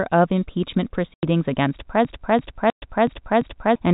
of impeachment proceedings against President And